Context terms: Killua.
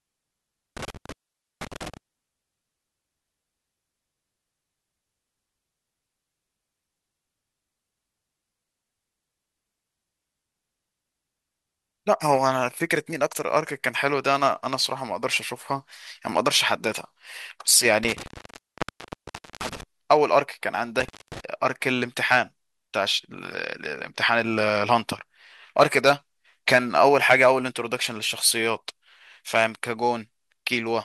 لا هو انا فكره مين اكتر ارك كان حلو ده انا انا صراحه ما اقدرش اشوفها يعني ما اقدرش احددها بس يعني اول ارك كان عندك ارك الامتحان بتاع ش- ال- ال- الامتحان ال- الهانتر الارك ده كان اول حاجه اول انترودكشن للشخصيات فاهم كاجون كيلوا